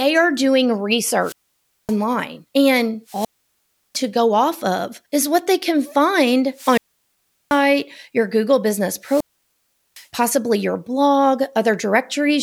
are doing research online, and go off of is what they can find website, your Google business possibly your blog, other directories